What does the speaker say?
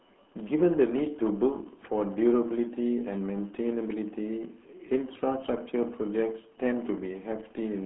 given the need to build for durability and maintainability infrastructure projects tend to be hefty